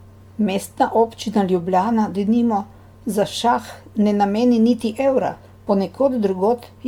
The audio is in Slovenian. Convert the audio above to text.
Mestna občina Ljubljana, denimo, za šah ne nameni niti evra, ponekod drugod